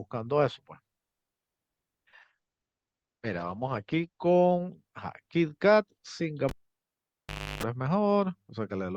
buscando eso, pues. Mira, vamos aquí con ajá, Kit Kat, Singapur. es mejor, o sea que le lo